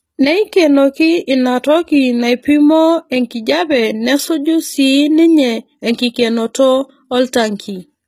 Neikenoki ina toki naaipimoo enkijape nesuju sii ninye enkikenoto oltanki.